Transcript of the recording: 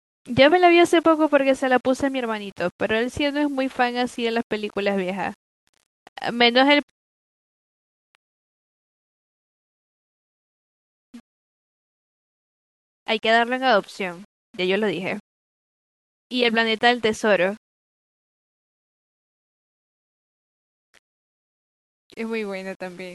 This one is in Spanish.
Yo me la vi hace poco porque se la puse a mi hermanito, pero él sí no es muy fan así de las películas viejas. A Menos el Hay que darlo en adopción, ya yo lo dije. Y El planeta del tesoro, es muy buena también.